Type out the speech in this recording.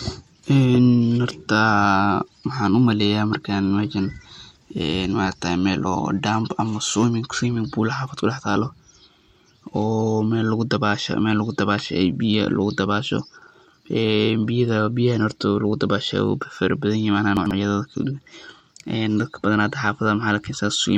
Horta waxaan umaleeya meeshan marka meel oo [dam]ama [swimming pool]ah bad kudax talo oo meel lagu dabaasho biya lagu dabaasho, biyaha lagu dabaasho horta waay fara badan yihiin waana nocya, dadka badanaa xafada waxaad arkeysa[swimming